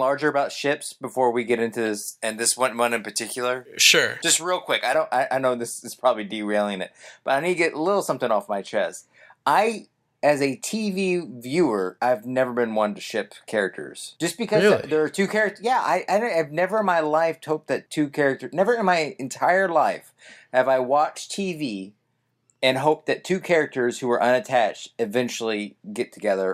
larger about ships before we get into this and this one one in particular sure just real quick i don't I, I know this is probably derailing it but i need to get a little something off my chest i as a TV viewer, I've never been one to ship characters. Just because really? there are two characters. Yeah, I, I, have never in my life hoped that two characters. Never in my entire life have I watched TV and hope that two characters who are unattached eventually get together